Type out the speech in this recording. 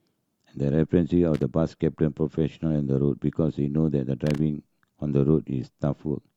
they're respecting of the bus captain professional on the road because they know that the driving on the road is tough work